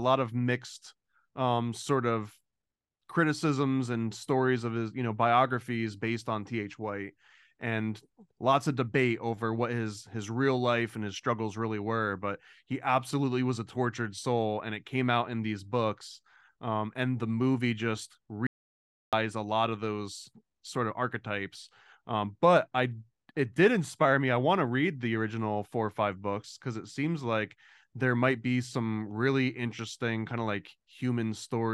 lot of mixed um sort of criticisms and stories of his, you know, biographies based on T.H. White and lots of debate over what his his real life and his struggles really were but he absolutely was a tortured soul and it came out in these books um, and the movie just re-emphasized a lot of those sort of archetypes um, but i it did inspire me i want to read the original four or five books because it seems like there might be some really interesting kind of like human story